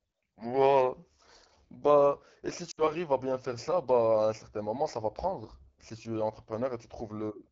voilà. Bah, et si tu arrives à bien faire ça, bah, à un certain moment, ça va prendre. Si tu es entrepreneur et tu trouves le,